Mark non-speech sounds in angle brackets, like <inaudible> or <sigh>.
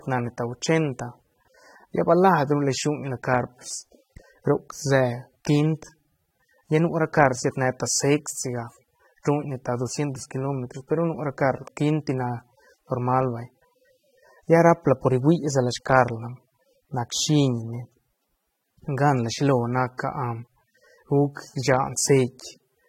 nac ne ta ochenta lla bal las rula shuñla car pues roc se quint lla nu ra car siet ne ta sext sigac rshuñ ne ta docientos kilometros pe ru nu ra car quint ti nac normal vay lla rap la por hui sa la scar la nac shiñne gan la shilo nac <hesitation> guc shia ceit